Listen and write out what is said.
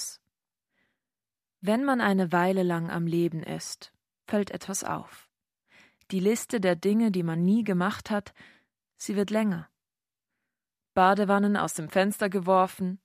Wenn man eine Weile lang am Leben ist, fällt etwas auf. Die Liste der Dinge, die man nie gemacht hat, sie wird länger. Badewannen aus dem Fenster geworfen,